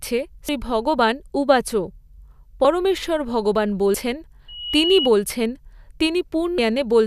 ভগবান উবাচঃ, পরমেশ্বর ভগবান বলছেন, তিনি বলছেন, তিনি পূর্ণ জ্ঞানে